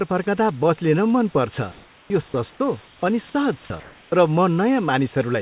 फर्कँदा bus लिन मन पर्छ। यो सस्तो अनि सहज र म नयाँ मानिसहरूलाई